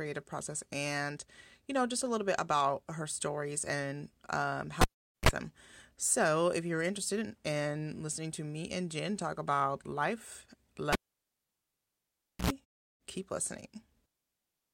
creative process and, you know, just a little bit about her stories and um, how them. So if you're interested in, listening to me and Jen talk about life, love, keep listening.